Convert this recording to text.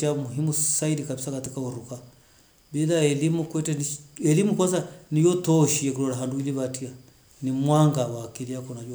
cha umuhimu saili kabisa huruka bila elimu kwete nishi, elimu kwanza niyo toshirwa halundili vatia ni mwanga wa akili na jua